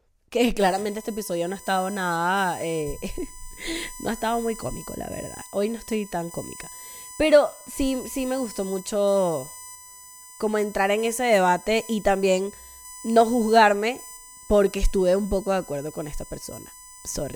que claramente este episodio no ha estado nada... Eh, no ha estado muy cómico, la verdad. Hoy no estoy tan cómica. Pero sí, sí me gustó mucho como entrar en ese debate y también no juzgarme porque estuve un poco de acuerdo con esta persona. Sorry.